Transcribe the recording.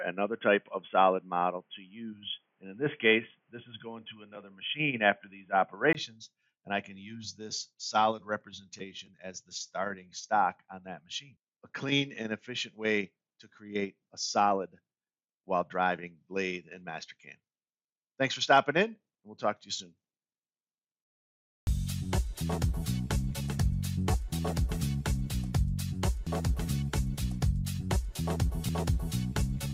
another type of solid model to use. And in this case, this is going to another machine after these operations, and I can use this solid representation as the starting stock on that machine. A clean and efficient way to create a solid while driving lathe and Mastercam. Thanks for stopping in, and we'll talk to you soon.